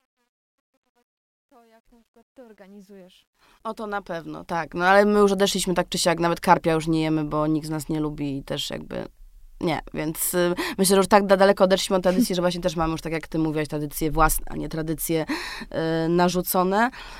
może skrytykować to, jak na przykład ty organizujesz. O to na pewno, tak. No ale my już odeszliśmy tak czy siak, nawet karpia już nie jemy, bo nikt z nas nie lubi i też jakby... Nie, więc y, myślę, że już tak daleko odeszliśmy od tradycji, że właśnie też mamy już, tak jak ty mówiłaś, tradycje własne, a nie tradycje y, narzucone.